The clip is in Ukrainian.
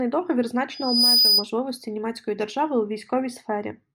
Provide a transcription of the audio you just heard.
договір значно обмежив можливості Німецької держави у військовій сфері.